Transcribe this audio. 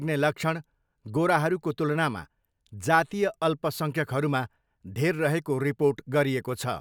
लाग्ने लक्षण गोराहरूको तुलनामा जातीय अल्पसङ्ख्यकहरूमा धेर रहेको रिपोर्ट गरिएको छ।